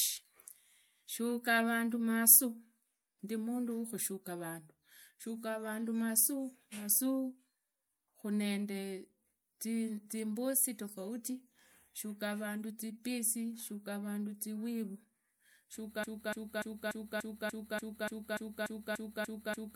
shukavandu masuu ndi mundu wakushuka vandu, shuka vundu masuu, masuu khunende zimbusi tofauti tofauti shukavandu zipisi shukavandu ziwiri shukavandu